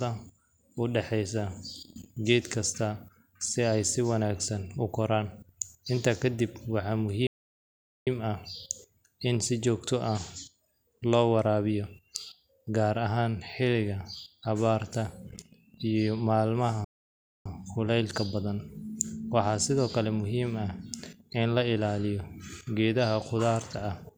u dhexeysa geed kasta si ay si wanaagsan u koraan. Intaa kadib, waxaa muhiim ah in si joogto ah loo waraabiyo, gaar ahaan xilliga abaarta iyo maalmaha kulaylaha badan. Waxaa sidoo kale muhiim ah in la ilaaliyo geedaha khudaarta ah